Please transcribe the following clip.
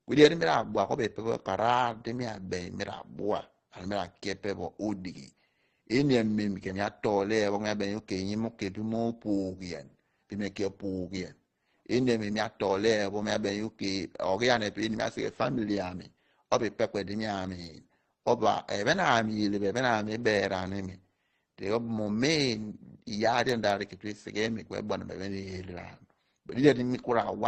Edeghi uyaar di mi r'adua, ka bo ipe pho ku araar di mi abem mo mi ra ki epe pho odighi, lini amem ku mi atol li ophen pho ku mi abem mo ii miupooghian, bin mi apooghian iini amem bin mi atol li ephen pho ku mi abem mo ugua aghi aani epe mi asighe eghunotu ami, kua bo ipe kue di mi amiin. Iphen aami eele pho ephen aami iheeraan ni iimi bin mi umiin iyaar di erol mudaadi ke tu esighe imi ephen eele pho ami, idighi edi mi ra wa